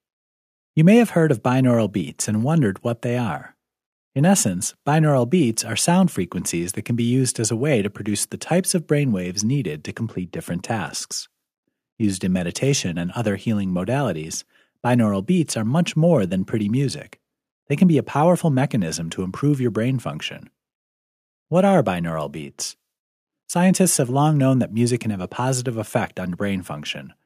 You may have heard of binaural beats and wondered what they are. In essence, binaural beats are sound frequencies that can be used as a way to produce the types of brainwaves needed to complete different tasks. Used in meditation and other healing modalities, binaural beats are much more than pretty music. They can be a powerful mechanism to improve your brain function. What are binaural beats? Scientists have long known that music can have a positive effect on brain function,